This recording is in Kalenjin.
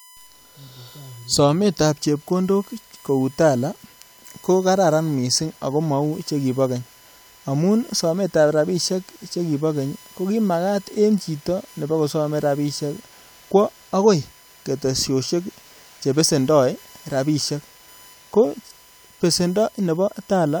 Sometab chepkondok kou Tala, ko karan mising ago mau chekibo keny amun sometab rapisiek chekibikeny ko kimagat en chito nebokosome rapisiek kwo agoi ketesiosiek che besendoi rapisiek. Ko besendo nebo Tala